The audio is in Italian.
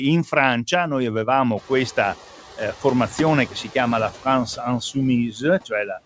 in Francia noi avevamo questa eh, formazione che si chiama la France insoumise, cioè la,